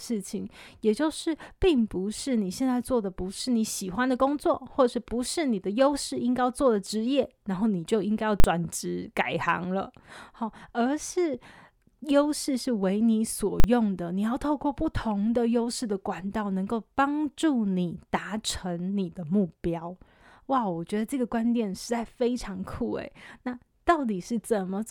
事情，也就是并不是你现在做的不是你喜欢的工作，或者不是你的优势应该做的职业，然后你就应该要转职改行了，好，而是。优势是为你所用的，你要透过不同的优势的管道，能够帮助你达成你的目标。哇，我觉得这个观点实在非常酷诶。那到底是怎么